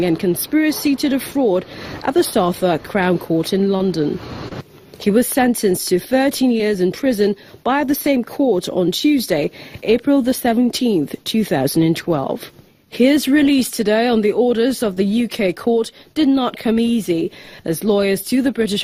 and conspiracy to defraud at the Southwark Crown Court in London. He was sentenced to 13 years in prison by the same court on Tuesday, April the 17th, 2012. His release today on the orders of the UK court did not come easy, as lawyers to the British